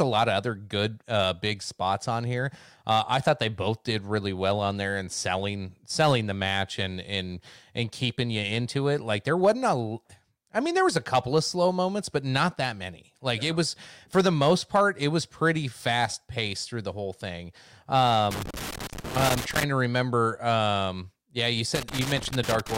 a lot of other good uh big spots on here. Uh, I thought they both did really well on there and selling selling the match and and and keeping you into it. Like there wasn't a I mean, there was a couple of slow moments, but not that many. Like yeah. it was, for the most part, it was pretty fast paced through the whole thing. Um, I'm trying to remember. Um, yeah, you said you mentioned the Dark